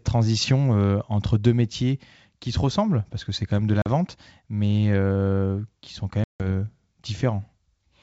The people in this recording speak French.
transition entre deux métiers qui se ressemblent, parce que c'est quand même de la vente, mais qui sont quand même différents